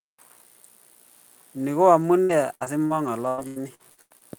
Ni ko amune asimang'alanchini